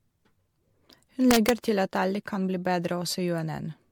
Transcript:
Hun legger til at alle kan bli bedre, også UNN.